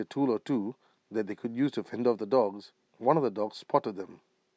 A tool or two that they could use to fend off the dogs one of the dogs spotted them